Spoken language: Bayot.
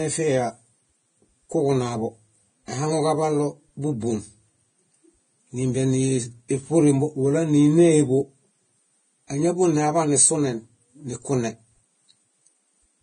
wamefiaya kuġunaḃo. Aihaŋuġaḃalo búbuon nímbeniṗuorembo wala níneḃo. Áñaḃone aḃaan nisunen, nikune.